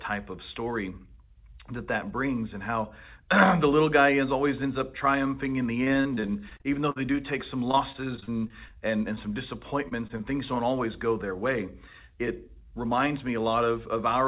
type of story that that brings and how the little guy ends always ends up triumphing in the end and even though they do take some losses and, and, and some disappointments and things don't always go their way, it reminds me a lot of, of our